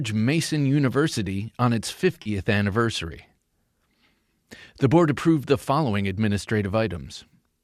Mason University on its 50th anniversary. The board approved the following administrative items